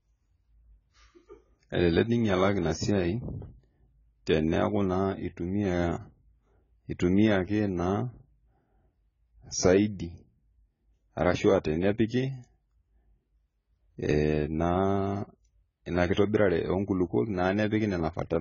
Naingialaki Ina siai, teneeku naa itumiaki naa saidi, arashu aa tenepiki naa Ina kitobirare oo nkulupuok, nepiki Ina